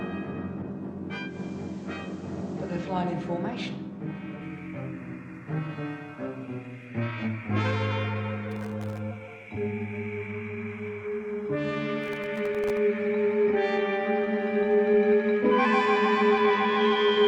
But they're flying in formation.